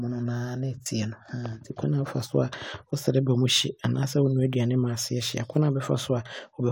mono he aa na ɔteɛ he Nti kwane a wobɛfa so a wo silver mu hye anaasɛ wonoa aduane ma aseɛ hye a kwane a wobɛfa so a